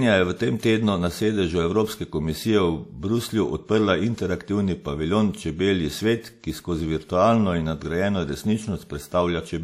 je v tem tednu na sedežu Evropske komisije v Bruslju odprla interaktivni paviljon Čebelji svet, ki skozi virtualno in nadgrajeno resničnost predstavlja